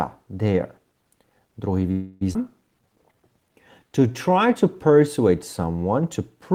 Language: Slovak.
sa, dare. Druhý význam. To try to persuade someone to